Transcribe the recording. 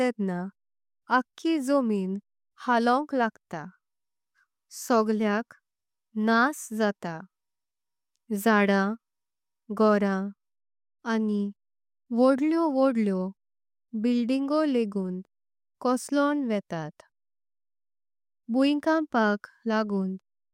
तेद्ना अखी जमीन हालोंक लागतआ। सगल्यक नास जातआ जड्डाम घोराम आनी। व्होड़ले व्होड़ले बिल्डिंगो लेगून कोसलून वेतात। बुइंकंपाक लेगून